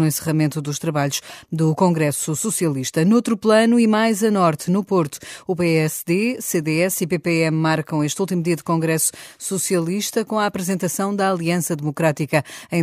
no encerramento dos trabalhos do Congresso Socialista. Noutro plano e mais a norte, no Porto, o PSD, CDS e PPM marcam este último dia de Congresso Socialista com a apresentação da Aliança Democrática. Em